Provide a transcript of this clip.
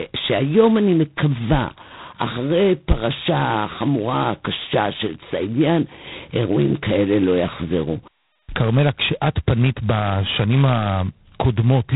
שהיום אני מקווה, אחרי פרשה חמורה, הקשה של ציידיאן, אירועים כאלה לא יחזרו. כרמלה, כשאת פנית בשנים ה... קודמות,